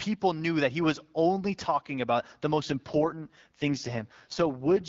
people knew that he was only talking about the most important things to him. So, would